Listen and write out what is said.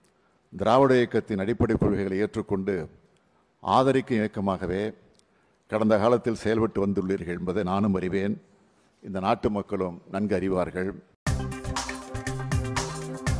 திராவிட இயக்கத்தின் அடிப்படை கொள்கைகளை ஏற்றுக்கொண்டு ஆதரிக்கும் இயக்கமாகவே கடந்த காலத்தில் செயல்பட்டு வந்துள்ளீர்கள் என்பதை நானும் அறிவேன் இந்த நாட்டு மக்களும் நன்கு அறிவார்கள்